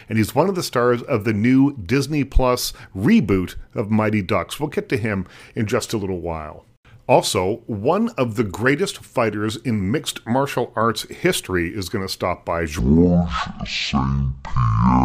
and he's one of the stars of the new Disney Plus reboot of Mighty Ducks. We'll get to him in just a little while. Also, one of the greatest fighters in mixed martial arts history is going to stop by, Georges St. Pierre.